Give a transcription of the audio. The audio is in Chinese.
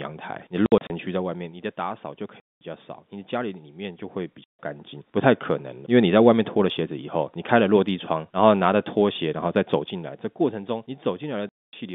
阳台，你落尘区在外面，你的打扫就可较少，你的家里里面就会比较干净。不太可能，因为你在外面脱了鞋子以后，你开了落地窗，然后拿着拖鞋，然后再走进来，这过程中你走进来的气